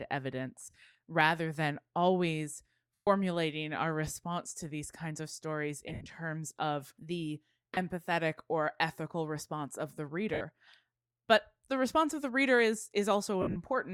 evidence rather than always formulating our response to these kinds of stories in terms of the empathetic or ethical response of the reader. But the response of the reader is is also an important